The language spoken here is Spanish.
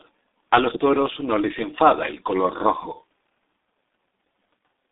a los toros no les enfada el color rojo.